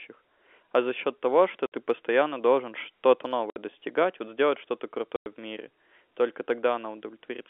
а за счет того, что ты постоянно должен что-то новое достигать, вот сделать что-то крутое в мире. Только тогда она удовлетворится.